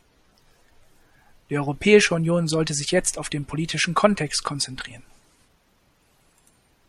Die Europäische Union sollte sich jetzt auf den politischen Kontext konzentrieren.